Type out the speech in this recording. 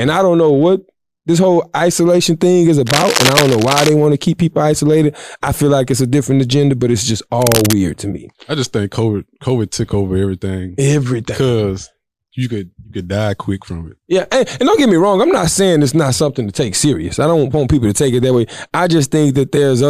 and I don't know what this whole isolation thing is about, and I don't know why they want to keep people isolated. I feel like it's a different agenda, but it's just all weird to me. I just think COVID COVID took over everything. Everything. Because you could you could die quick from it. Yeah, and, and, don't get me wrong, I'm not saying it's not something to take serious. I don't want people to take it that way. I just think that there's